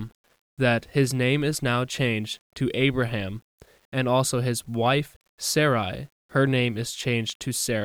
that his name is now changed to Abraham, and also his wife, Sarai, her name is changed to Sarah.